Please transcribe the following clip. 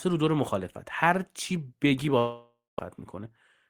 رو دور مخالفت هر چی بگی بات مخالفت میکنه